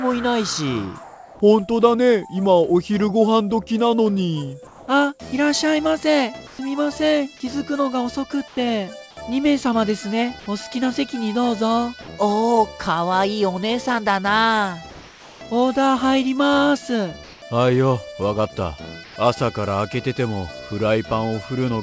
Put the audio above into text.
もいないし本当だね今お昼ご飯時なのにあ、いらっしゃいませ。すみません。気づくのが遅くって。2名様ですね。お好きな席にどうぞ。おー、かわいいお姉さんだな。オーダー入ります。はいよ、わかった。朝から開けててもフライパンを振るの